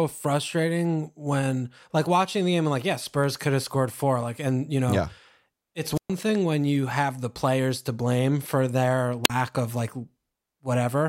frustrating when like watching the game and like yeah spurs could have scored four like and you know yeah. it's one thing when you have the players to blame for their lack of like whatever